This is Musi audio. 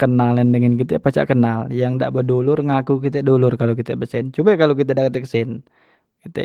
kenal nian dengan kite pacak kenal, yang dak bedolor ngaku kite dolor kalu kite be sen, cube kalu kite dak katek sen, kite